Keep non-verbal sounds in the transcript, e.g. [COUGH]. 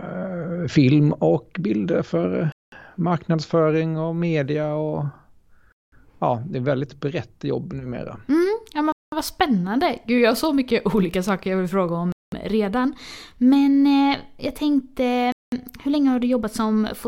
film och bilder för marknadsföring och media och ja, det är väldigt brett jobb numera. Mm, ja men vad spännande! Gud, jag har så mycket [LAUGHS] olika saker jag vill fråga om redan. Men eh, jag tänkte, hur länge har du jobbat som